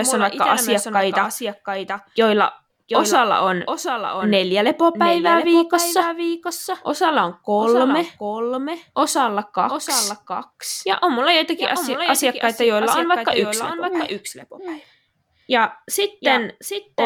mulla itsellä myös on vaikka asiakkaita, joilla osalla on neljä lepopäivää viikossa, osalla on kolme, osalla kaksi. Ja on mulla joitakin asiakkaita, joilla on vaikka yksi lepopäivä. Ja sitten